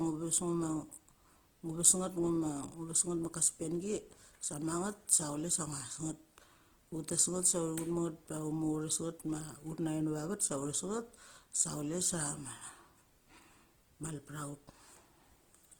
ngu ngu ves nget ngu ves nget mek kama sekangi sa mang nget sa chule sa utnes nget ut tes nget sa uthi utmeknget da utmo uttes nget ma ut nnave va vet sa uthes nget s chule sa. Malptha ut.